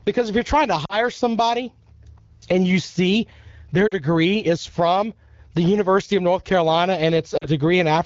because if you're trying to hire somebody and you see their degree is from the University of North Carolina and it's a degree in